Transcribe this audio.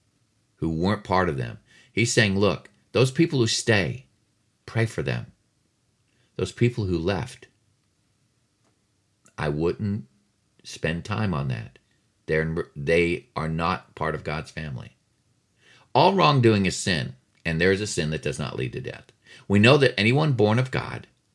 who weren't part of them. He's saying, look, those people who stay, pray for them. Those people who left, I wouldn't spend time on that. They're, they are not part of God's family. All wrongdoing is sin, and there is a sin that does not lead to death. We know that anyone born of God